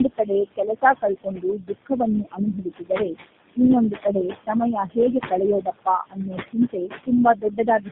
ಕಡೆ ಕೆಲಸ ಕಳ್ಕೊಂಡು ದುಃಖವನ್ನು ಅನುಭವಿಸಿದರೆ ಇನ್ನೊಂದು ಕಡೆ ಸಮಯ ಹೇಗೆ ಕಳೆಯೋದಪ್ಪ ಅನ್ನೋ ಚಿಂತೆ ತುಂಬ ದೊಡ್ಡದಾಗಿತ್ತು